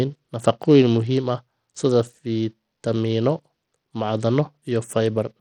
nafaqooyin muhiim ah sida fiitamiino, macdano, iyo fiber.